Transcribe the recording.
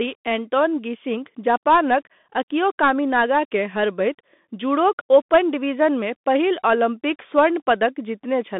Anton Geesink जापानक Akio कामिनागाकेँ हरबैत जूडोक ओपन डिवीजनमे पहिल ओलम्पिक स्वर्ण पदक जीतने